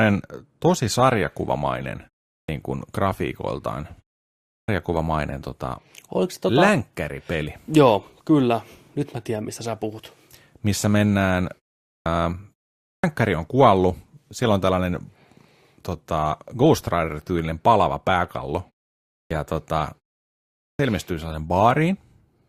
tosi sarjakuvamainen niin kuin grafiikoiltaan. Sarjakuvamainen tota, Oliko se tota... länkkäripeli. Joo, kyllä. Nyt mä tiedän, mistä sä puhut. Missä mennään, ää, länkkäri on kuollut, siellä on tällainen tota, Ghost Rider-tyylinen palava pääkallo. Ja tota, ilmestyy sellaisen baariin.